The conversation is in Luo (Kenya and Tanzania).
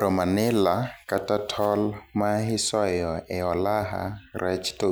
manila kata, tol ma isoyo e olaha rech, to